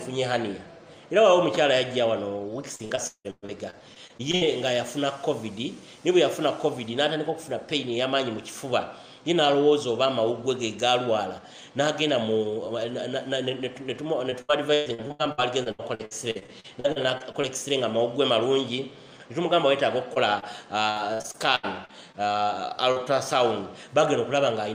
ofunye haniya era wawo omukyala yajja wano wiikisi nga satu emabega ye nga yafuna covid ni bwe yafuna covid n'atandika okufuna pain yamaanyi mu kifuba ye n'alowooza oba amawugwe ge galwala n'agenda netumuadvise nga tumugamba waligenza nokola exire nagenda nakola exire nga mawugwe malungi netumugamba wetaaga okukola ah, scan ah, ultrasound bagenda okulaba ng'alinawo